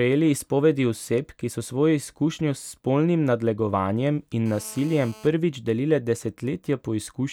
prejeli izpovedi oseb, ki so svojo izkušnjo s spolnim nadlegovanjem in nasiljem prvič delile desetletja po izkušnji,